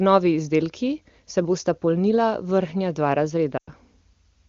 novi izdelki, se bosta polnila vrhnja dva razreda.